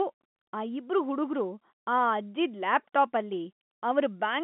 ಆ ಇಬ್ರು ಹುಡುಗ್ರು ಆ ಅಜ್ಜಿದ್ ಲ್ಯಾಪ್ಟಾಪಲ್ಲಿ ಅವ್ರ್ ಬ್ಯಾಂಕ್